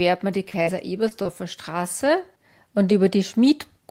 man die Kaiser Ebersdorfer Straße und über die